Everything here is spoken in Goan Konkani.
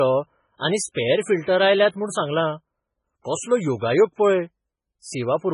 आनी स्पॅर फिल्टर आयल्यात म्हूण सांगलां. कसलो योगायोग पळय सेवा